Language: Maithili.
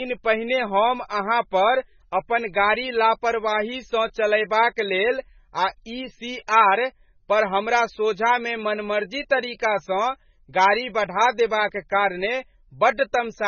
दिन पहिने हम अहाँ पर अपन गाड़ी लापरवाहीसँ चलयबाक लेल आ ई. सी. आर. पर हमरा सोझाँमे मनमर्जी तरीकासँ गाड़ी बढ़ा देबाक कारणेँ बड्ड तमसायल